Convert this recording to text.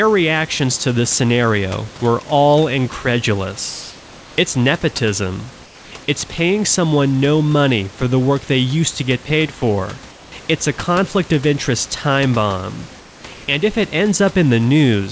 reactions to this scenario were all incredulous. It's nepotism. It's paying someone no money for the work they used to get paid for. It's a conflict of interest time bomb. And if it ends up in the news,